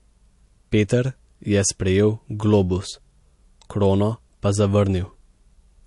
Peter je sprejel globus, krono pa zavrnil.